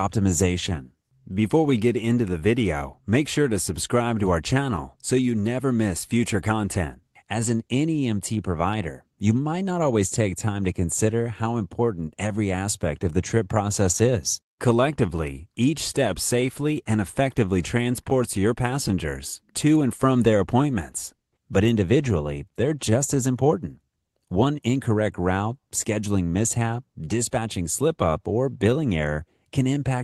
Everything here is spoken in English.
optimization. Before we get into the video, make sure to subscribe to our channel so you never miss future content. As an NEMT provider, you might not always take time to consider how important every aspect of the trip process is. Collectively, each step safely and effectively transports your passengers to and from their appointments. But individually, they're just as important. One incorrect route, scheduling mishap, dispatching slip up, or billing error can impact